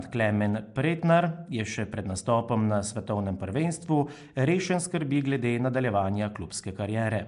Klemen Pretnar je še pred nastopom na svetovnem prvenstvu rešen skrbi glede nadaljevanja klubske kariere.